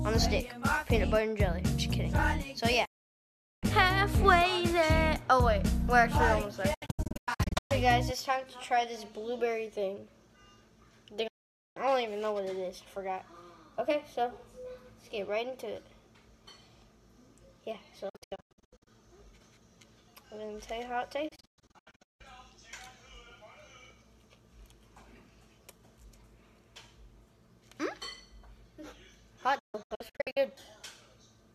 on a stick, peanut butter and jelly, just kidding. So yeah, halfway there, oh wait, we're actually almost there. Okay guys, it's time to try this blueberry thing, The I don't even know what it is, I forgot. Okay, so let's get right into it. Yeah, so let's go. I'm going to tell you how it tastes. hot though. That was pretty good.